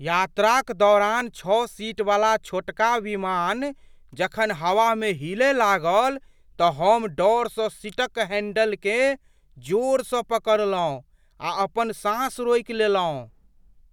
यात्राक दौरान छओ सीटवला छोटका विमान जखन हवामे हिलय लागल तँ हम डरसँ सीटक हैंडलकेँ जोरसँ पकड़लहुँ आ अपन साँस रोकि लेलहुँ।